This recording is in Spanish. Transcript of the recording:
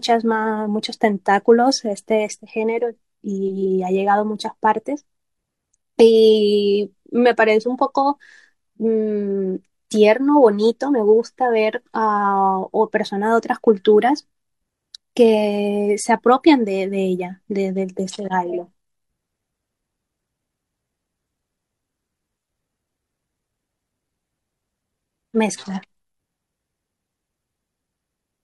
más, muchos tentáculos este, este género y ha llegado a muchas partes. Y me parece un poco mm, tierno, bonito. Me gusta ver a o personas de otras culturas que se apropian de, de ella, de, de, de ese baile. Mezclar,